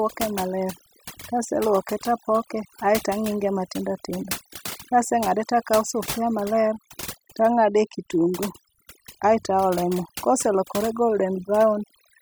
aluoke maler. Kaseluoke to apoke aeto ang'inge matindo tindo. Kaseng'ade to akawo [ca]sufuria maler to ang'ade kitungu aeto aelo mo. Koselokore golden brown